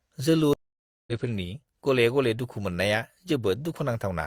जोलुर गेलेगिरिफोरनि गले-गले दुखु मोननाया जोबोद दुखुनांथावना!